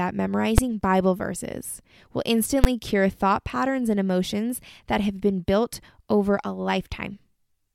that memorizing Bible verses will instantly cure thought patterns and emotions that have been built over a lifetime.